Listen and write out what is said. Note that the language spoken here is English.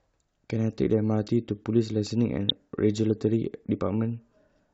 Can I Take The M R T to Police Licensing and Regulatory department